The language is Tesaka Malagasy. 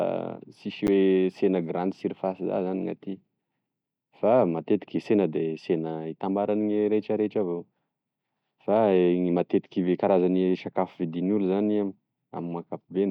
piva- sisy hoe sena grande surface za zany gn'aty fa matetiky sena de sena itambaragne retraretry avao fa e ny matetiky e karazagne sakafo vidin'olo zany ame akapobeny